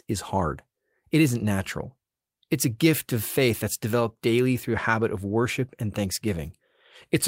is hard. It isn't natural. It's a gift of faith that's developed daily through habit of worship and thanksgiving. It's